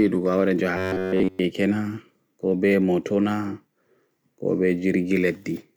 yiɗugo awaɗa jahaangal ɓe keke naa ko ɓe moto naa ko ɓe jirgi leɗɗi